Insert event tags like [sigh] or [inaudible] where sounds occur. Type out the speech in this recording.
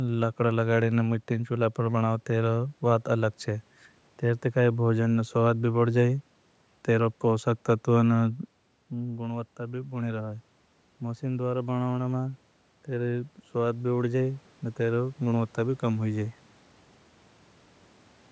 [hesitation] लगाड़ी न मिठी। चूला पर बनावे तेरो वात अलग छे तेर ते कहे भोजन न स्वाद। भी बड़ जै पोसाक तत्वा न गुणवत्ता भी बनी रहे मसीन द्वार। बनावना मा तेरे स् बनवत्ता भी कम हो जाए।